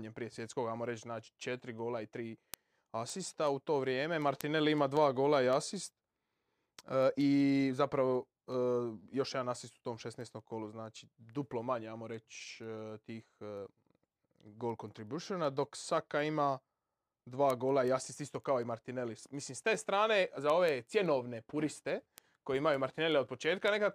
prije svjetskog, ajmo reći, znači četiri gola i tri asista u to vrijeme. Martinelli ima dva gola i asist i zapravo još jedan asist u tom 16. kolu, znači duplo manje, ajmo reći, tih e, contributiona, dok Saka ima dva gola i asist isto kao i Martinelli. Mislim, s te strane, za ove cjenovne puriste koji imaju Martinelli od početka, nekako